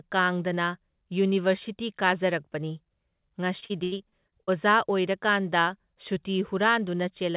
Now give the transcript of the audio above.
ꯀꯥꯡꯗꯅ university ꯀꯥꯖꯔꯛꯄꯅꯤ, ꯉꯁꯤꯗꯤ ꯑꯣꯖꯥ ꯑꯣꯏꯔꯀꯥꯟꯗ ꯁꯨꯇꯤ ꯍꯨꯔꯥꯟꯗꯨꯅ